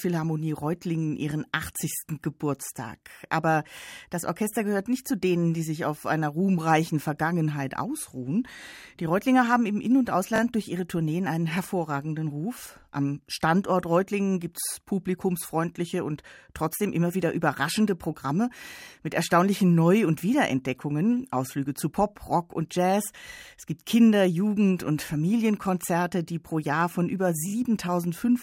Philharmonie Reutlingen ihren 80. Geburtstag. Aber das Orchester gehört nicht zu denen, die sich auf einer ruhmreichen Vergangenheit ausruhen. Die Reutlinger haben im In- und Ausland durch ihre Tourneen einen hervorragenden Ruf. Am Standort Reutlingen gibt's publikumsfreundliche und trotzdem immer wieder überraschende Programme mit erstaunlichen Neu- und Wiederentdeckungen, Ausflüge zu Pop, Rock und Jazz. Es gibt Kinder-, Jugend- und Familienkonzerte, die pro Jahr von über 7000